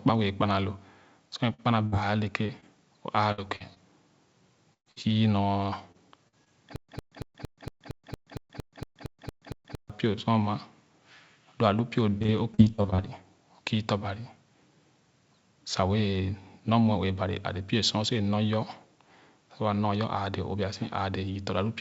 tɔ̄kpa wɛɛ kpana lo sor ē kpana baa alèke o āā lo kèn yii nor pie sor ama lo alu pie dee o kii tɔ̄ bani o kii tɔ̄ bari sa wɛɛ nor muɛ ue bari ale pie so o so wɛɛ nor yo sor wia nɔ’a yo āādɛɛ o bia so āādɛɛ yii tɔ̄ lo a